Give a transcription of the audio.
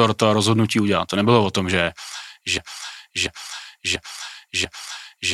to rozhodnutí udělat. To nebylo o tom, že, že